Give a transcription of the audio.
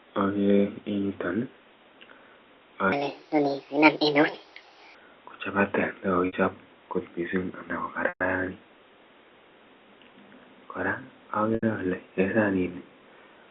Ogeree en yuton ii ole nonii kakinam en eut ko chapati ne kokickob kot mising ana ko kararanit, koraa ogere ole en saninii ko